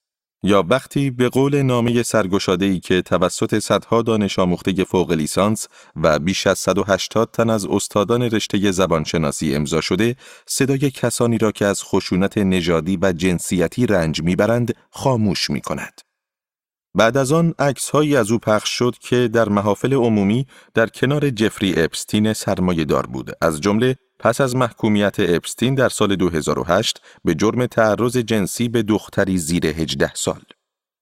یا وقتی به قول نامه ای که توسط صدها دانش آموخته فوق لیسانس و بیش از 180 تن از استادان رشته زبانشناسی امضا شده، صدای کسانی را که از خشونت نژادی و جنسیتی رنج میبرند خاموش می کند. بعد از آن هایی از او پخش شد که در محافل عمومی در کنار جفری اپستین دار بود از جمله پس از محکومیت اپستین در سال 2008 به جرم تعرض جنسی به دختری زیر 18 سال.